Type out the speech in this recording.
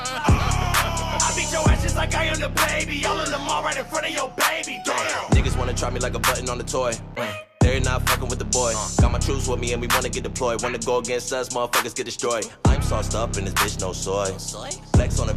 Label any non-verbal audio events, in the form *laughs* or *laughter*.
Uh, *laughs* beat your ass just like I am the baby. All in the mall right in front of your baby. Damn. Niggas wanna try me like a button on the toy. Mm they not fucking with the boy. Got my troops with me and we wanna get deployed. Wanna go against us, motherfuckers get destroyed. I'm sauced up in this bitch, no soy. Flex on a